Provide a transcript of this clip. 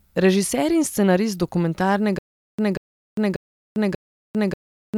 Režiser in scenarist dokumentarnega